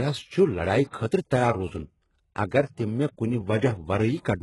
چُھ لڑایی خٲطرٕ تیار روزن اگر تِم مےٚ کُنہ وجہ ورٲیی کڑنٕچ